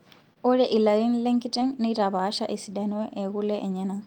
Ore ilarin lekiteng' neitapasha esidano ekule enyena.